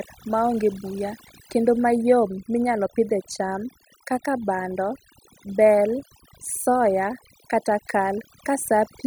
ma onge buya kendo mayom minyalo pidhe cham kaka bando, bel, soya kata kal kaa saa